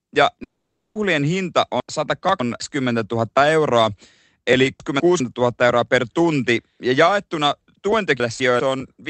Ja juhlien hinta on 120 000 euroa, eli 60 000 euroa per tunti. Ja jaettuna tuentekijöille se on